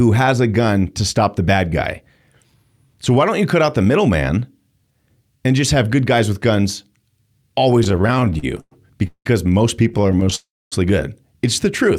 who has a gun to stop the bad guy. So why don't you cut out the middleman and just have good guys with guns always around you because most people are mostly good. It's the truth.